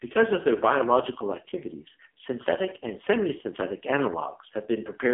Because of their biological activities, synthetic and semi-synthetic analogs have been prepared